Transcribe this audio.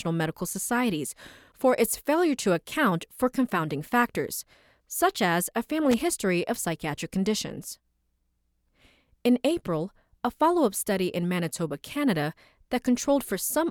medical societies for its failure to account for confounding factors, such as a family history of psychiatric conditions. In April, a follow up study in Manitoba, Canada, that controlled for some